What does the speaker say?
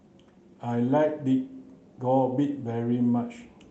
I like Dak Galbi very much